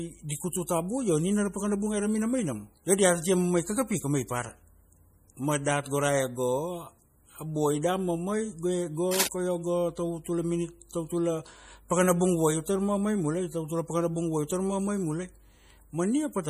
di kutu tabu io nina ra pakana bung ai ra minamai nam. io diata tia mamai kakapika ma i par. ma daat go ra eh go a buai da mamai goi goko iogo tautula minute tautula pakanabung vua u tar mamai mulai tautula pakanabung vuai utar mamai mulai. ma ania